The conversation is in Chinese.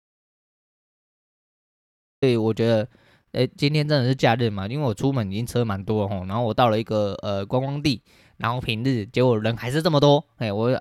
以我觉得，哎，今天真的是假日嘛，因为我出门已经车蛮多吼，然后我到了一个呃观光地。然后平日结果人还是这么多，哎，我